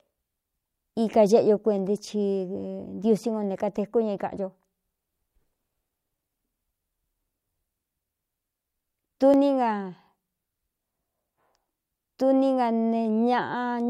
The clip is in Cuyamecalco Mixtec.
ika éꞌe ño kuentaɨ i ntiusí ngo ne katekú ña ikaꞌan cotuní nga ne ñaꞌa